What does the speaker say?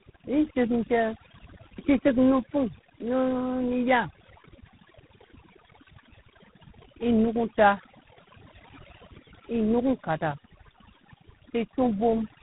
iseisum cɛ si seinsung nu pfung nu iya inukũ uta inukũ kata sei tsũ bɔm